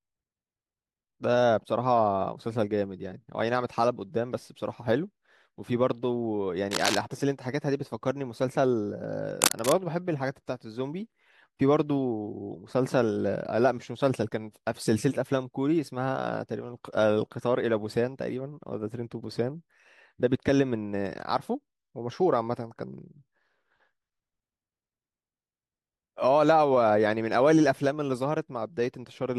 ده بصراحة مسلسل جامد يعني هو اي نعم اتحلب قدام بس بصراحة حلو وفي برضه يعني الأحداث اللي أنت حكيتها دي بتفكرني مسلسل آه، أنا برضه بحب الحاجات بتاعة الزومبي في برضه مسلسل آه، لا مش مسلسل كان في سلسلة أفلام كوري اسمها تقريبا الق- القطار إلى بوسان تقريبا أو ذا ترين تو بوسان ده بيتكلم إن آه، عارفه هو مشهور عامة كان اه لا هو يعني من أوائل الأفلام اللي ظهرت مع بداية انتشار